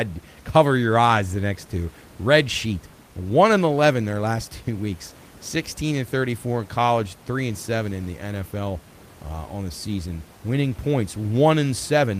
cover your eyes. The next two red sheet one and eleven their last two weeks. Sixteen and thirty four in college, three and seven in the NFL uh, on the season. Winning points one and seven